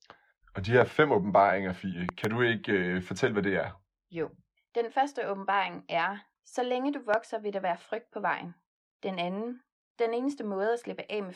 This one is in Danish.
Og de her fem åbenbaringer, Fie, kan du ikke øh, fortælle, hvad det er? Jo. Den første åbenbaring er, så længe du vokser, vil der være frygt på vejen. Den anden, den eneste måde at slippe af med